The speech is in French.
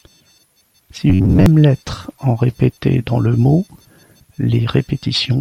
Si une même lettre en répétée dans le mot, les répétitions